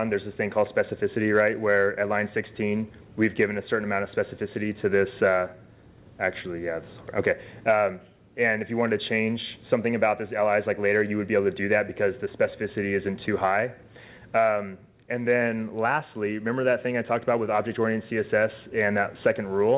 there's this thing called specificity, right, where at line 16, we've given a certain amount of specificity to this uh, actually, yeah, this, okay. Um, and if you wanted to change something about this LIs like later, you would be able to do that because the specificity isn't too high. Um, and then lastly, remember that thing I talked about with object-oriented CSS and that second rule?